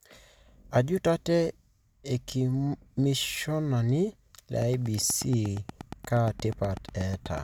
Ajut ate ikomishonani le IEBC kaa tipat eta?